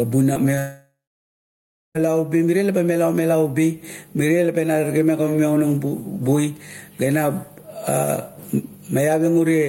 ga bunang, maionang omela ubi, mire la ba mela omela ubi mire la ba ina terigimeng ga mumaiong maionang bui, ga ina maiaving ure